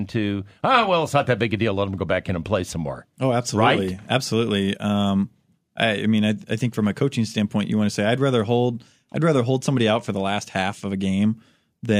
to oh well it's not that big a deal let them go back in and play some more oh absolutely right? absolutely um, I, I, mean I, I think from a coaching standpoint you want to say i'd rather hold i'd rather hold somebody out for the last half of a game